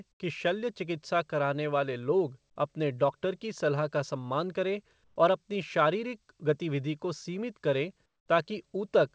कि शल्यचिकित्सा कराने वाले लोग अपने डॉक्टर की सलाह का सम्मान करें और अपनी शारीरिक गतिविधि को सीमित करें ताकि ऊतक